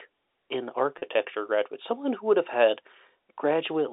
an architecture graduate, someone who would have had graduate